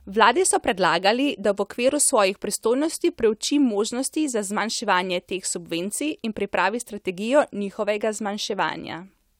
Vladi so predlagali, da v okviru svojih pristojnosti preuči možnosti za zmanjševanje teh subvencij in pripravi strategijo njihovega zmanjševanja.